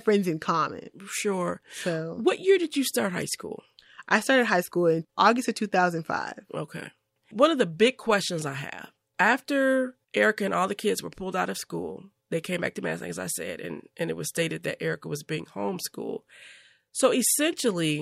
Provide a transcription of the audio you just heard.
friends in common sure so what year did you start high school i started high school in august of 2005 okay one of the big questions i have after Erica and all the kids were pulled out of school, they came back to Madison, as I said, and, and it was stated that Erica was being homeschooled. So essentially,